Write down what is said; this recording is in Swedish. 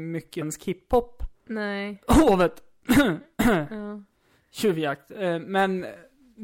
mycket svensk hiphop. Nej. Hovet! ja. Tjuvjakt. Eh, men